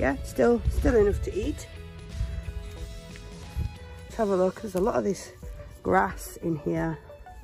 yeah, still, still enough to eat. Let's have a look. There's a lot of this grass in here.